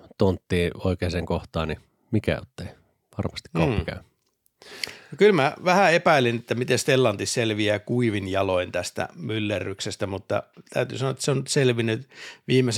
tonttiin oikeaan kohtaan, niin mikä ottei? Varmasti mm. kauppa mm. käy. Kyllä mä vähän epäilin, että miten Stellanti selviää kuivin jaloin tästä myllerryksestä, mutta täytyy sanoa, että se on selvinnyt viimeisen